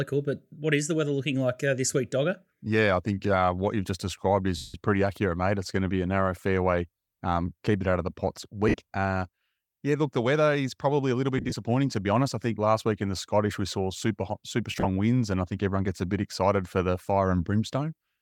but what is the weather looking like uh, this week, Dogger? Yeah, I think uh, what you've just described is, pretty accurate, mate. It's going to be a narrow fairway. Um, keep it out of the pots week. Uh, yeah, look, the weather is probably a little bit disappointing, to be honest. I think last week in the Scottish, we saw super hot, super strong winds, and I think everyone gets a bit excited for the fire and brimstone.